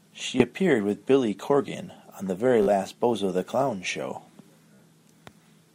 She appeared with Billy Corgan on the very last Bozo the Clown Show.